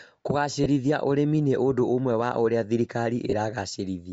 kũgacĩrithia ũrĩmi nĩ ũndũ ũmwe wa ũrĩa thirikari ĩragacĩrithia